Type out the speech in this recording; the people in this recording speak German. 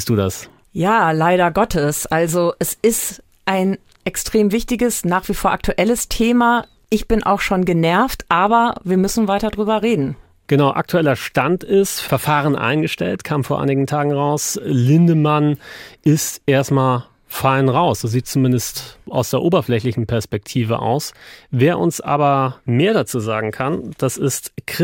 du das? Ja, leider Gottes. Also es ist ein extrem wichtiges, nach wie vor aktuelles Thema. Ich bin auch schon genervt, aber wir müssen weiter drüber reden. Genau, aktueller Stand ist, Verfahren eingestellt, kam vor einigen Tagen raus. Lindemann ist erstmal fein raus. So sieht zumindest aus der oberflächlichen Perspektive aus. Wer uns aber mehr dazu sagen kann, das ist